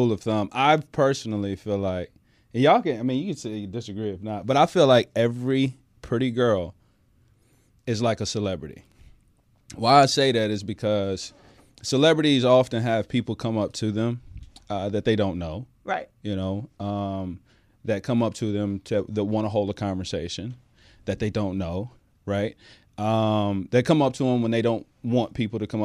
of thumb. I personally feel like y'all can. I mean, you can say you disagree if not, but I feel like every pretty girl is like a celebrity. Why I say that is because celebrities often have people come up to them uh, that they don't know. Right. You know, um, that come up to them to, that want to hold a conversation that they don't know, right? Um, they come up to them when they don't want people to come